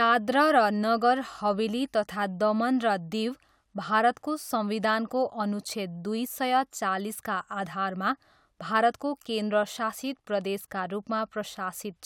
दादरा र नगर हवेली तथा दमन र दिव भारतको संविधानको अनुच्छेद दुई सय चालिसका आधारमा भारतको केन्द्र शासित प्रदेशका रूपमा प्रशासित